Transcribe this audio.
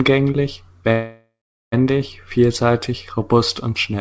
umgänglich, wendig, vielseitig, robust und schnell.